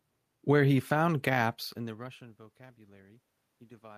Where he found gaps in the Russian vocabulary, he devised